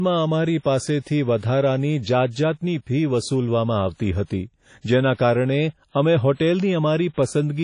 અમારી પાસેથી વધારાની જાતજાતની ફી વસૂલવામાં આવતી હતી, જેના કારણે અમે હોટલની અમારી પસંદગીથી